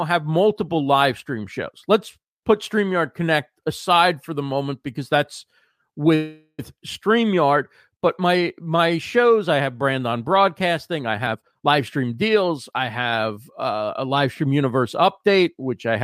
have multiple live stream shows. Let's put StreamYard Connect aside for the moment because that's with StreamYard. But my my shows, I have brand on broadcasting, I have live stream deals, I have uh, a live stream universe update, which I